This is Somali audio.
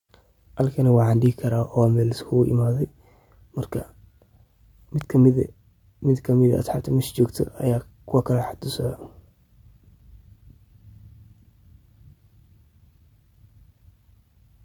Halkani waxaan dihi karaa qola iskuul imaadhey. Midkamid ah asxaabta mesha joogta aya kuwa kale wax tusaaya.